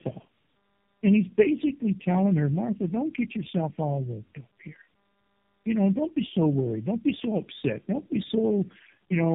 and he's basically telling her, Martha, don't get yourself all worked up here. You know, don't be so worried. Don't be so upset. Don't be so, you know,